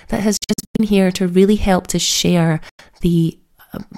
that has just been here to really help to share the